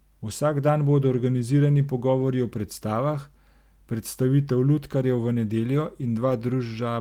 Vsak dan bodo organizirani pogovori o predstavah, predstavitev lutkarjev v nedeljo in dva družabna